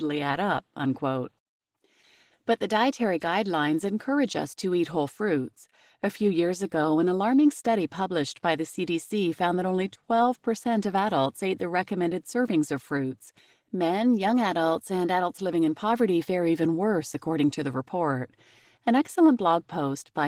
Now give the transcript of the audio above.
add up, unquote. But the dietary guidelines encourage us to eat whole fruits. A few years ago, an alarming study published by the CDC found that only 12% of adults ate the recommended servings of fruits, Men, young adults, and adults living in poverty fare even worse, according to the report. An excellent blog post by